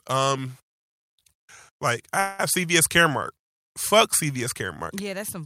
um like i have cvs caremark fuck cvs caremark yeah that's some